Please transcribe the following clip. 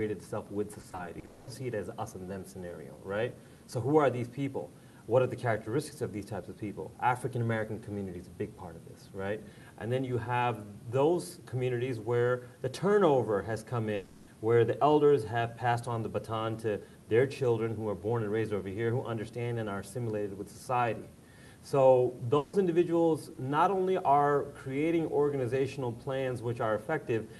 itself with society. They see it as us and them scenario, right? So who are these people? What are the characteristics of these types of people? African American community is a big part of this, right? And then you have those communities where the turnover has come in, where the elders have passed on the baton to their children who are born and raised over here, who understand and are assimilated with society so those individuals not only are creating organizational plans which are effective,